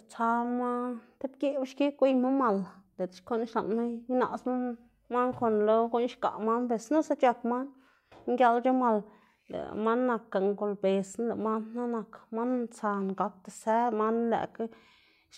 tsama tib geꞌw xki gwiyma mal diꞌltsa xkuꞌn xlaꞌnma inaꞌsma man kon lo guꞌn xgaꞌ man, pues xnusa c̲h̲ak man, ngiaꞌlc̲h̲a mal lëꞌ man nakga ngolbezna lëꞌ man knu nak man ntsan nak gakda zë lëꞌ man knu lëꞌkga